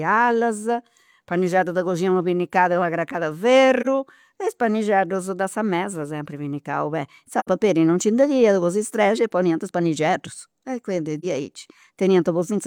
tiallas, pannixeddus de coxina una pinnicada e una craccad'e ferru. E is pannixeddus de sa mesa sempri pinnicaus beni. Insaras paperi non nci nd' aiat po si strexi e poniant is pannixeddus e quindi diaici, teniant po finzas